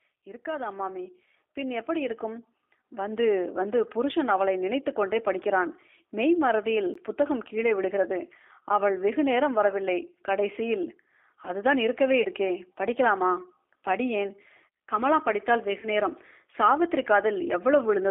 இருக்காது அம்மாமி பின் எப்படி இருக்கும் வந்து வந்து புருஷன் அவளை நினைத்து கொண்டே படிக்கிறான் மெய் மறதியில் புத்தகம் கீழே விழுகிறது அவள் வெகு நேரம் வரவில்லை கடைசியில் அதுதான் இருக்கவே இருக்கே படிக்கலாமா படியேன் கமலா படித்தால் வெகு நேரம் சாவித்திரி காதில் எவ்வளவு விழுந்ததோ